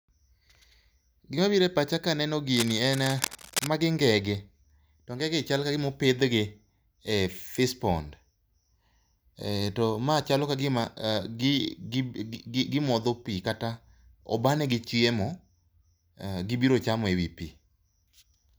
Gima biro e pacha kaneno gini en, magingege to ngege gi chal kagima opidhgi e fish pond. To ma chalo kagima gimodhopii kata obanegi chiemo, gibiro chamo ewi pii.